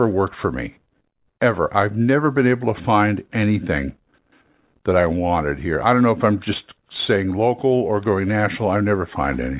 worked for me, ever. I've never been able to find anything that I wanted here. I don't know if I'm just saying local or going national. I never find